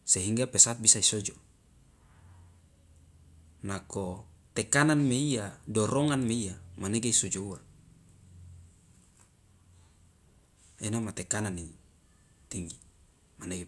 sehingga pesawat bisa isojo nako tekanan meiya dorongan meiya manege isojo uwa ena ma tekanan itinggi manege